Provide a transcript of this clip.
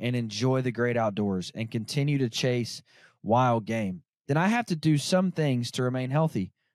and enjoy the great outdoors and continue to chase wild game, then I have to do some things to remain healthy.